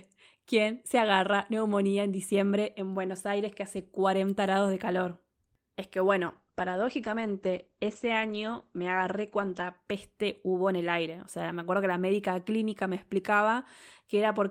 ¿Quién se agarra neumonía en diciembre en Buenos Aires que hace 40 grados de calor? Es que bueno, paradójicamente, ese año me agarré cuánta peste hubo en el aire. O sea, me acuerdo que la médica clínica me explicaba que era porque